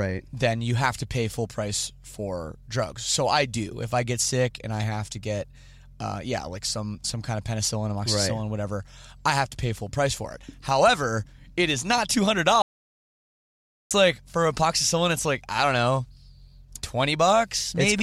right? Then you have to pay full price for drugs. So I do. If I get sick and I have to get, uh, yeah, like some some kind of penicillin, amoxicillin, right. whatever, I have to pay full price for it. However, it is not two hundred dollars. like for amoxicillin, it's like I don't know, 20 bucks maybe